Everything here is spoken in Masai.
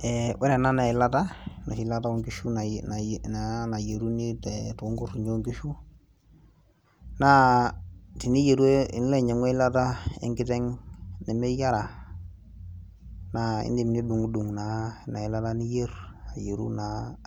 Eeh ore ena naa eilata enoshi ilata oonkishu nayieruni toonkurinyio oonkishu naa tenilo ainyiang'u eilata enkiteng nemeyiara naa indiim nidung'udung naa ina ilata niyier naa